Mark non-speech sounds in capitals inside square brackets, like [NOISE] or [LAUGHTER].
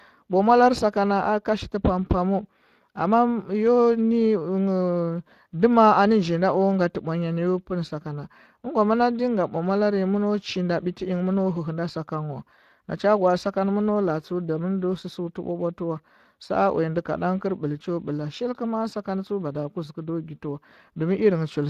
bwa molare sakana a kashi ti pam pam amma yo nɚ nyi [HESITATION] dima anɚ ngi na o ngatɚ bwa nya nɚ yo peu saka na ɚn gwa mɚna ɗinga bwa molare abera ya mɚno chi na biti sakan wa na cha gwaati sakana tseu dȝa mɚn ndo susuti bwa bwa teu wa sɚ a uya ndu kaɗan kɚl ɓɚl cho ɓɚla shilkeu ma’a sakana mada kuzuke u ndo gyatɚ wa domin irin chul